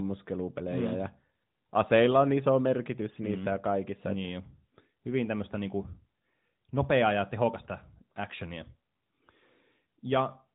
ammuskelupelejä mm. ja aseilla on iso merkitys niissä mm. kaikissa. Että... Niin jo. Hyvin tämmöistä niinku nopeaa ja tehokasta actionia. Ja